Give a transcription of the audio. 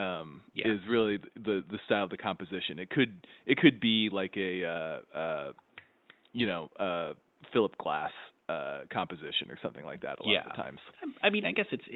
um, yeah. is really the the style of the composition. It could it could be like a uh, uh, you know uh, Philip Glass uh, composition or something like that. A lot yeah. of times. I mean, I guess it's